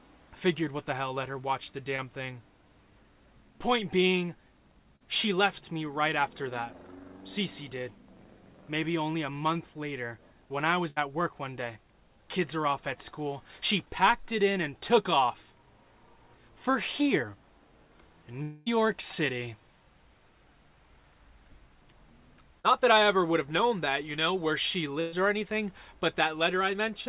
I figured what the hell, let her watch the damn thing. Point being, she left me right after that. Cece did. Maybe only a month later, when I was at work one day. Kids are off at school. She packed it in and took off. For here, New York City. Not that I ever would have known that, you know, where she lives or anything, but that letter I mentioned,